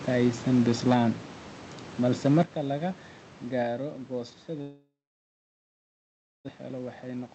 aysan bislaan, balse marka la gaaro goosashada, helo waxay noqon